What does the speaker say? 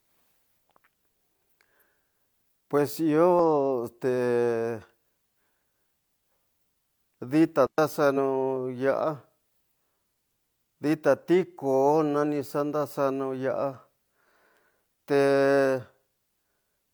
Pues iyo te, dita naxamu yasa, dita ti ko’o nani xa ndaxanu yasa te